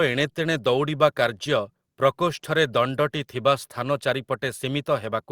ଏଣେ ତେଣେ ଦଉଡ଼ିବା କାର୍ଯ୍ୟ ପ୍ରକୋଷ୍ଠରେ ଦଣ୍ଡଟି ଥିବା ସ୍ଥାନ ଚାରିପଟେ ସୀମିତ ହେବାକୁ